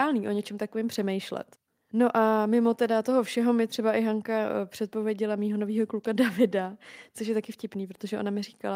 reálný o něčem takovým přemýšlet. No a mimo teda toho všeho mi třeba i Hanka eh, předpověděla mýho nového kluka Davida, což je taky vtipný, protože ona mi říkala,